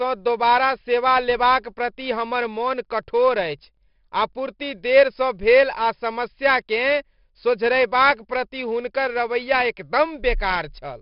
दोबारा सेवा लेबाक प्रति हमर मन कठोर अछि। आपूर्ति देरसँ भेल आ समस्याकेँ सोझरयबाक प्रति हुनकर रवैया एकदम बेकार छल।